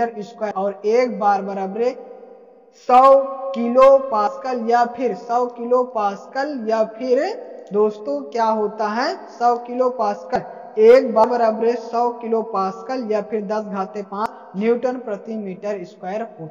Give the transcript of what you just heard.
square और एक बार बराबर सौ किलो पास्कल या फिर सौ किलो पास्कल या फिर दोस्तों क्या होता है सौ किलो पास्कल एक बार बराबर सौ किलो पास्कल या फिर दस घाते पांच न्यूटन प्रति मीटर स्क्वायर